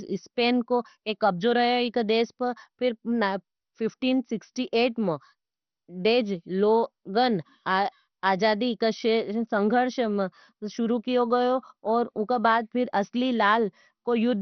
स्पेन को एक कब्जों रहे इके देश पर फिर पंद्रह सौ अड़सठ में देज लोगन आजादी का संघर्ष शुरू कियो गयो। और उका बाद फिर असली लाल को युद्ध